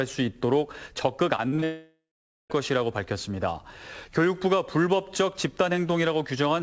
수 있도록 적극 안내하고 것이라고 밝혔습니다. 교육부가 불법적 집단 행동이라고 규정한